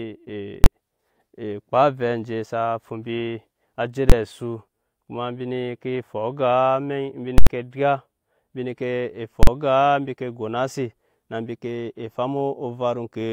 embi kpa avɛ anje sa fu mbi je ed'asu kuma mbi ne ke fu agaa eme embi ne ke dya, embi ne ke fu aga mbi ke gonasi na mbi ke efam ovat oŋke